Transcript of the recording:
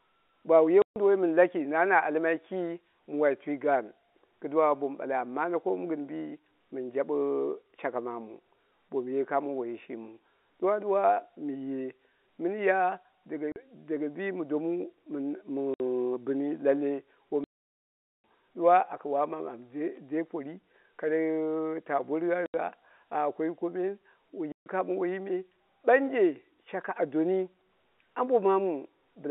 bau ye wonduwoi mɨn laki na na almai ki mɨ wai twi gaan duwa bomu ɓale am mane koomu gɨn bi, mɨn daɓe shaka mamu bomu ye kamo woiyi shimiu, ɗuwa ɗuwa mɨye, mɨn ya daga bi mɨ donu bɨni womun ɗuwa aka wammamu mɨn de pori kara ta bo righa righa ah, koi komen, kuye kamo woiyi me ɓanje shakka a doni ambe maamu bɨla